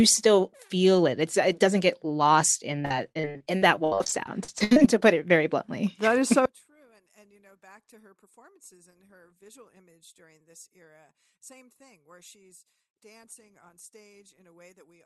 still feel it. It's it doesn't get lost in that in in that wall of sound, to, put it very bluntly. That is so true. And and you know, back to her performances and her visual image during this era, same thing where she's dancing on stage in a way that we all